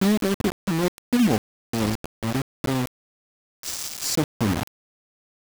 keetae pukunot kumok e liposarcoma.